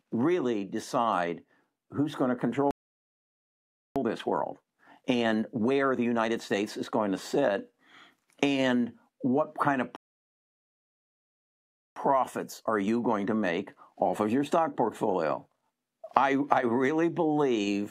really decide who's going to control this world and where the United States is going to sit and what kind of profits are you going to make off of your stock portfolio? I, I really believe